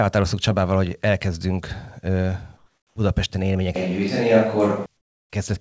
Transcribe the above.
elhatároztuk Csabával, hogy elkezdünk uh, Budapesten élményeket gyűjteni, akkor kezdett